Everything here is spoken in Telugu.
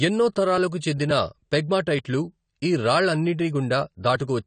ఎన్నో తరాలకు చెందిన పెగ్మాటైట్లు ఈ రాళ్ళన్నింటి గుండా దాటుకువచ్చాయి.